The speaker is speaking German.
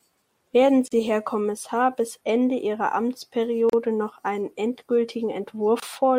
Werden Sie, Herr Kommissar, bis Ende Ihrer Amtsperiode noch einen endgültigen Entwurf